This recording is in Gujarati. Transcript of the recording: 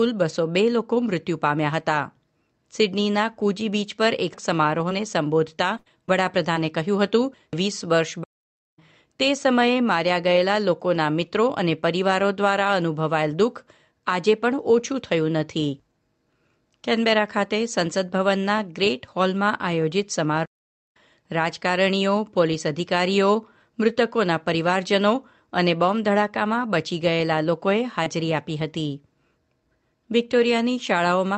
કુલ બસો બે લોકો મૃત્યુ પામ્યા હતા સિડનીના કુજી બીચ પર એક સમારોહને સંબોધતા વડાપ્રધાને કહ્યું હતું વીસ વર્ષ તે સમયે માર્યા ગયેલા લોકોના મિત્રો અને પરિવારો દ્વારા અનુભવાયેલ દુઃખ આજે પણ ઓછું થયું નથી કેનબેરા ખાતે સંસદ ભવનના ગ્રેટ હોલમાં આયોજિત સમારોહમાં રાજકારણીઓ પોલીસ અધિકારીઓ મૃતકોના પરિવારજનો અને બોમ્બ ધડાકામાં બચી ગયેલા લોકોએ હાજરી આપી હતી વિક્ટોરિયાની શાળાઓમાં